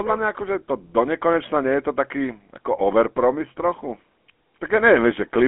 podľa mňa ako, že to do nekonečna nie je to taký ako overpromis trochu? Tak ja neviem, vieš, že